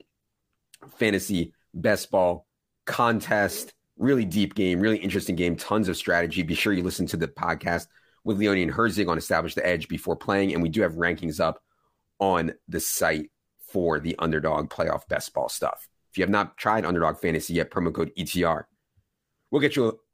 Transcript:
fantasy best ball contest. Really deep game, really interesting game, tons of strategy. Be sure you listen to the podcast with Leonie and Herzig on Establish the Edge before playing. And we do have rankings up on the site for the underdog playoff best ball stuff. If you have not tried underdog fantasy yet, promo code ETR. We'll get you a